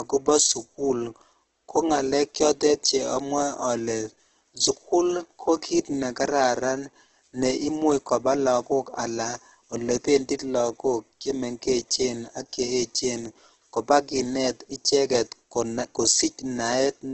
akobo sukul ko ngalek vhotet cheamwoe oke sukul ko kit bekaraan ne imuch koba lakok sla olependi lakok chemengechen ak cheecen kobakibet icheket kosich naet